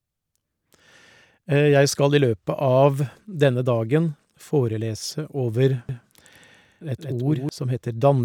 Jeg skal i løpet av denne dagen forelese over et ord som heter danning.